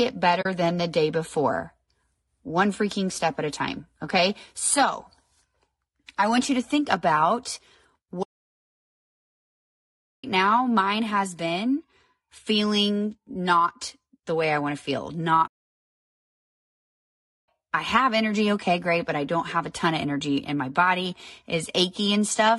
it better than the day before one freaking step at a time. Okay. So I want you to think about what now, mine has been feeling not the way I want to feel, not I have energy, okay, great, but I don't have a ton of energy and my body is achy and stuff